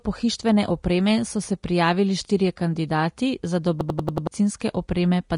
pohištvene opreme so se prijavili štirje kandidati, za dobavo medicinske opreme pa